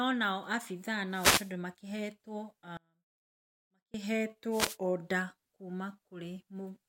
ona obitha nao tondũ makĩhetwo makĩhetwo order kuma kũrĩ